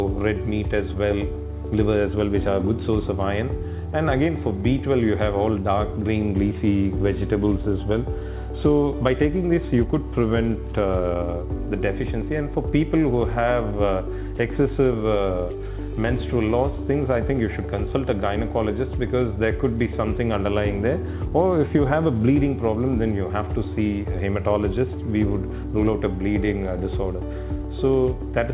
red meat as well liver as well, which are a good source of iron. And again, for B12, you have all dark green leafy vegetables as well. So, by taking this, you could prevent uh, the deficiency. And for people who have uh, excessive uh, menstrual loss things, I think you should consult a gynecologist because there could be something underlying there. Or if you have a bleeding problem, then you have to see a hematologist. We would rule out a bleeding uh, disorder. So, that